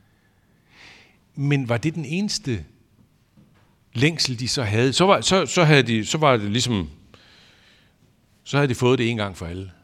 Men var det den eneste længsel, de så havde? Så var, så, så havde de, så var det ligesom, så havde de fået det en gang for alle.